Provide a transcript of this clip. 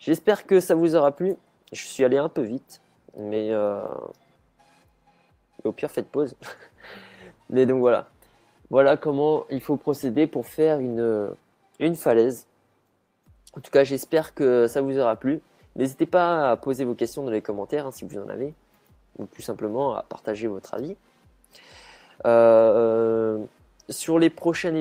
J'espère que ça vous aura plu. Je suis allé un peu vite, mais euh, au pire, faites pause. mais donc voilà. Voilà comment il faut procéder pour faire une, une falaise. En tout cas, j'espère que ça vous aura plu. N'hésitez pas à poser vos questions dans les commentaires hein, si vous en avez, ou plus simplement à partager votre avis. Euh, sur les prochains